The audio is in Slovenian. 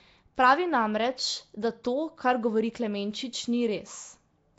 Pravi namreč, da to, kar govori Klemenčič, ni res.